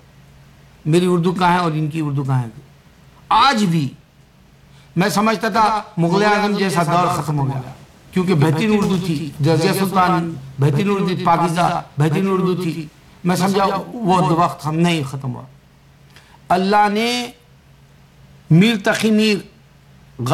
मेरी उर्दू कहाँ है और इनकी उर्दू कहाँ है आज भी मैं समझता था मुग़ल आज़म जैसा दौर ख़त्म हो गया क्योंकि बेहतरीन उर्दू थी जजिया सुल्तान बेहतरीन उर्दू पाकिजा बेहतरीन उर्दू थी मैं समझा वो वक्त हम नहीं ख़त्म हुआ अल्लाह ने मीर तखी मीर